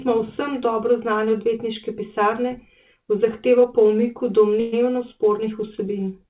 vsem dobro znane odvetniške pisarne z zahtevo po umiku domnevno spornih vsebin.